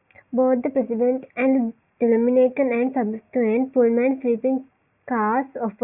Both the "President" and the "Delmonico" and subsequent Pullman sleeping cars